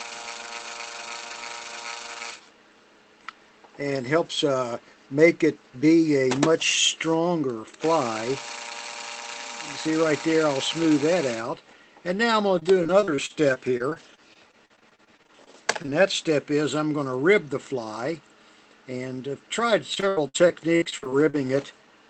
and helps uh, make it be a much stronger fly. You see right there, I'll smooth that out. And now I'm going to do another step here. And that step is I'm going to rib the fly and I've tried several techniques for ribbing it.